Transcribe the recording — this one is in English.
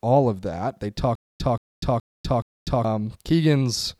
all of that. They talk Um, Keegan's,